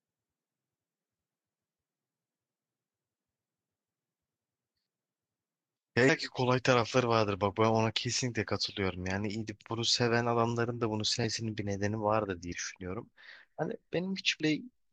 Ya ki kolay tarafları vardır bak ben ona kesinlikle katılıyorum. Yani gidip bunu seven adamların da bunu sevmesinin bir nedeni vardır diye düşünüyorum. Hani benim hiç böyle